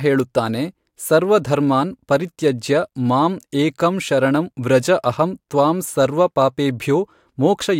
ಹೇಳುತ್ತಾನೆ ಸರ್ವ ಧರ್ಮಾನ್ ಪರಿತ್ಯಜ್ಯ ಮಾಮ್ ಏಕಂ ಶರಣಂ ವ್ರಜ ಅಹಂ ತ್ವಾಂ ಸರ್ವ ಪಾಪೇಭ್ಯೋ